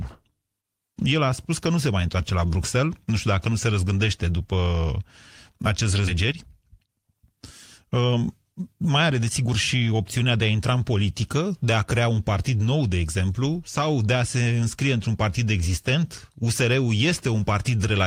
El a spus că nu se mai întoarce la Bruxelles, nu știu dacă nu se răzgândește după acest rezultat alegeri. Um, mai are, desigur, și opțiunea de a intra în politică, de a crea un partid nou, de exemplu, sau de a se înscrie într-un partid existent. USR-ul este un partid